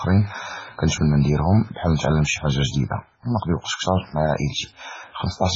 אַחְרִין קִנְתַמַּנّى נִדִּירְהוּם כִּיפַאש נִתְעַלַּם שִי חַאגָה גְּדִידָה, וְלָא נִקְדַּר נִפְצִּי ווַקְת כִּתַּר מַעַ עַאִילְתִי, חַמְסְתַּעְשַר